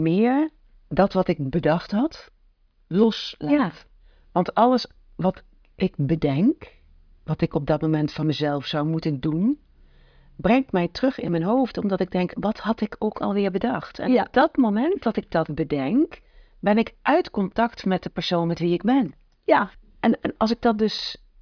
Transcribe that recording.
meer dat wat ik bedacht had, loslaat. Ja. Want alles wat ik bedenk, wat ik op dat moment van mezelf zou moeten doen, brengt mij terug in mijn hoofd, omdat ik denk, wat had ik ook alweer bedacht? En op dat moment dat ik dat bedenk, ben ik uit contact met de persoon met wie ik ben. Ja. En, en als ik dat dus,